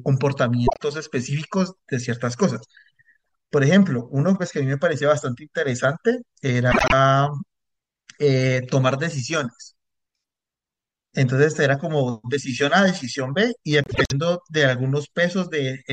comportamientos específicos de ciertas cosas. Por ejemplo, uno pues, que a mí me parecía bastante interesante era eh, tomar decisiones. Entonces era como decisión A, decisión B, y dependiendo de algunos pesos de,